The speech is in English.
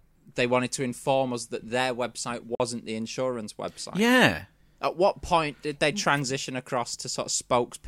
they wanted to inform us that their website wasn't the insurance website. Yeah, at what point did they transition across to sort of spokespeople,